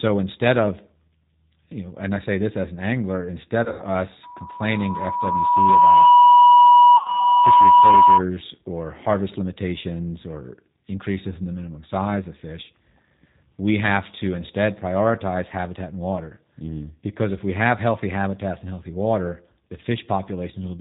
so instead of, you know, and I say this as an angler, instead of us complaining to FWC about fishery closures or harvest limitations or increases in the minimum size of fish, we have to instead prioritize habitat and water. Mm-hmm. Because if we have healthy habitats and healthy water, the fish populations will be